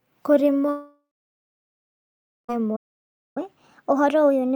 Kũrĩ ũhũro ũyũ ni